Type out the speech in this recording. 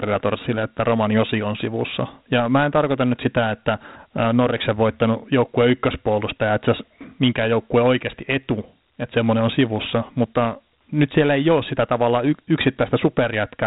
Predator sille, että Roman Josi on sivussa. Ja mä en tarkoita nyt sitä, että Norriksen voittanut joukkueen ykköspuolusta ja se minkään joukkue oikeasti etu, että semmoinen on sivussa, mutta nyt siellä ei ole sitä tavalla yksittäistä superjätkää,